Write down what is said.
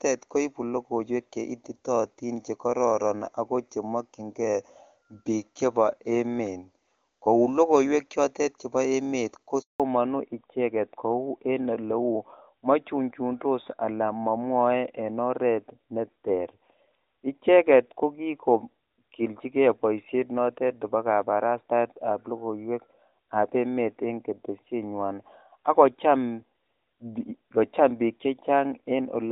nitet koibu lokoiwek cheititotin chekororon ako chemokingee bik chebo emet kou lokoiwek chotet chebo emet kosomoni icheket kou en oleu mochuchundos alan momwoe en oret neter icheket ko kikogiljigee boishet notet nebo kabarastaetab lokoiwekab emet en keteshet nywan akocham bik chechang en ole